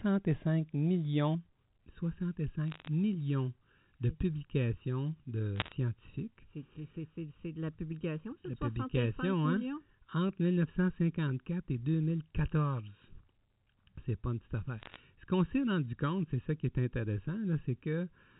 65 millions, 65 millions de publications de scientifiques. C'est de la publication, ce hein? 65 millions? entre 1954 et 2014. C'est pas une petite affaire. Ce qu'on s'est rendu compte, c'est ça qui est intéressant, là, c'est que